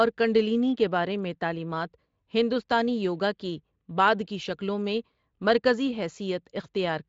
اور کنڈلینی کے بارے میں تعلیمات ہندوستانی یوگا کی بعد کی شکلوں میں مرکزی حیثیت اختیار